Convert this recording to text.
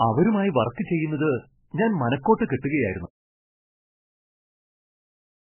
അവരുമായി വർക്ക് ചെയുന്നത് ഞാൻ മനക്കോട്ട കെട്ടുകയായിരുന്നു, .